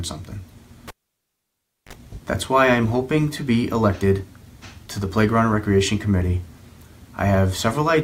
something. That's why I'm hoping to be elected to the Playground and Recreation Committee. I have several